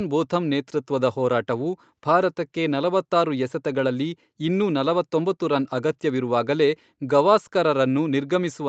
Botham ನೇತೃತ್ವದ ಹೋರಾಟವು, ಭಾರತಕ್ಕೆ ನಲವತ್ತಾರು ಎಸೆತಗಳಲ್ಲಿ ಇನ್ನೂ ನಲವತ್ತೊಂಬತ್ತು ರನ್ ಅಗತ್ಯವಿರುವಾಗಲೇ ಗವಾಸ್ಕರರನ್ನು ನಿರ್ಗಮಿಸುವಂತೆ